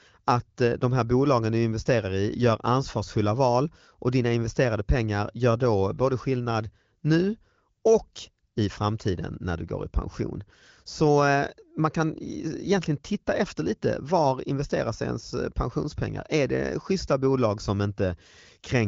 att eh, de här bolagen du investerar i gör ansvarsfulla val och dina investerade pengar gör då både skillnad nu och i framtiden när du går i pension. Så eh, man kan egentligen titta efter lite var investeras ens eh, pensionspengar? Är det schyssta bolag som inte